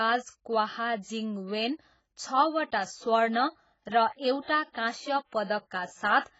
Quah Jing Wen छवटा स्वर्ण र एउटा काँस्य पदकका साथ